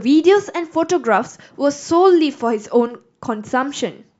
videos and photographs were solely for his own consumption